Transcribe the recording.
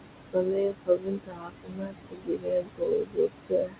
Samee hubinta caafimaadka digaaga oo joogto ah.